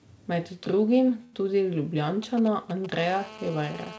Med drugim tudi Ljubljančana Andreja Hebarja.